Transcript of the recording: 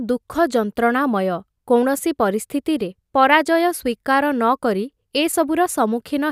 ଦୁଃଖ ଯନ୍ତ୍ରଣାମୟ, କୌଣସି ପରିସ୍ଥିତିରେ ପରାଜୟ ସ୍ୱୀକାର ନକରି ଏସବୁର ସମ୍ମୁଖୀନ